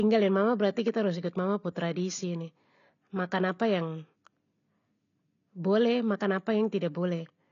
tinggal deng mama berarti kita harus ikut mama pu tradisi ini, makan apa yang boleh, makan apa yang tidak boleh.